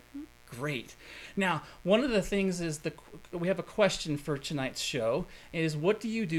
Mm-hmm. Great. Now, one of the things is the we have a question for tonight's show is what do you do